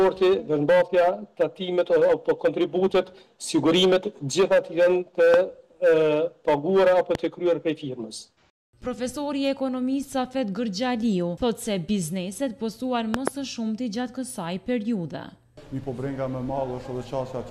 vendbathja, tatimet apo kontributet, sigurimet, gjithat i janë të e, paguara apo të kryer prej firmës. Profesori ekonomist ekonomisë Safet Gërgjaliu thotë se bizneset postuan më së shumti gjatë kësaj periudhe një pobrenga me malë është edhe qasja